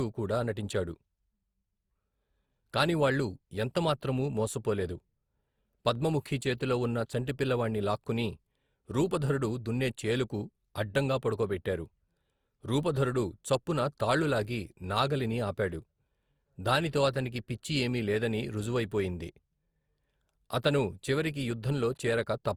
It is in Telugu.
నటించాడు, కాని వాళ్లు ఎంతమాత్రమూ, మోసపోలేదు పద్మముఖి చేతిలో ఉన్న చంటి పిల్లవాణ్ణి లాక్కుని, రూపధరుడు దున్నే చేలుకు, అడ్డంగా పడుకోబెట్టారు రూపధరుడు చప్పున తాళ్లు లాగి నాగలిని ఆపాడు, దానితో అతనికి పిచ్చి ఏమీ లేదని, రుజువయిపోయింది అతను చివరికి యుద్దంలో చేరక